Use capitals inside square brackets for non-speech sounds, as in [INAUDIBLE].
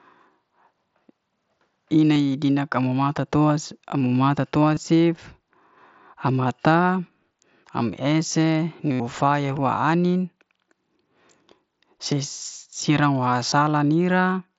inai dina'ka ma maka na toa. am mama toa cef am hata am ese niuw faya niuw hua ai'nin [HESITATION] sera wa salah ni'ra